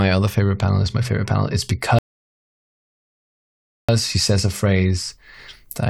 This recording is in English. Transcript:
my other favorite panel is my favorite panel is because he says a phrase that